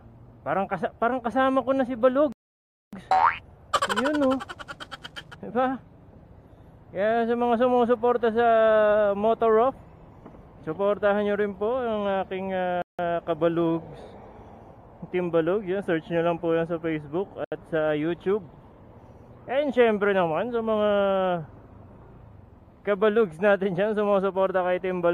parang, kasa parang kasama ko na si Balogs. Yun oh. Diba? Kaya sa mga sumusuporta sa Motorrock, suportahan nyo rin po ang aking uh, kabalugs, Team Balog. Yan, search nyo lang po yan sa Facebook at sa YouTube. And syempre naman sa mga kabalugs natin dyan, sumusuporta kay Team